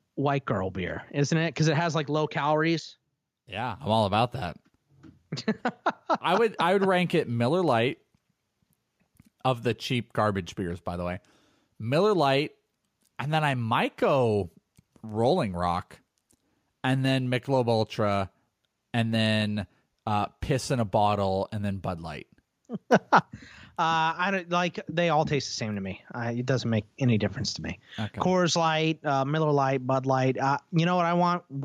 white girl beer, isn't it? Because it has like low calories. Yeah, I'm all about that. I would I would rank it Miller Lite of the cheap garbage beers, by the way. Miller Lite, and then I might go Rolling Rock, and then Michelob Ultra, and then uh, piss in a bottle, and then Bud Light. uh, I don't like. They all taste the same to me. Uh, it doesn't make any difference to me. Okay. Coors Light, uh, Miller Lite, Bud Light. Uh, you know what I want?